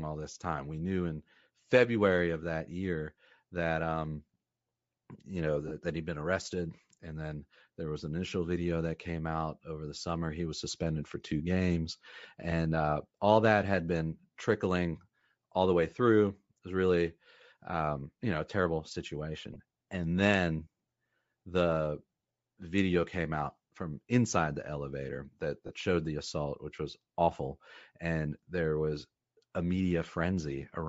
all this time. We knew in February of that year that um you know that, that he'd been arrested and then there was an initial video that came out over the summer he was suspended for two games and uh, all that had been trickling all the way through it was really um, you know a terrible situation and then the video came out from inside the elevator that that showed the assault which was awful and there was a media frenzy